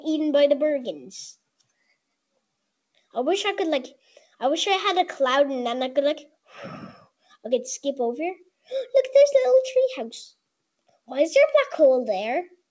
eaten by the Bergens. I wish I could like I wish I had a cloud and then I could like I could skip over. Look, there's the little tree house. Why is there a black hole there?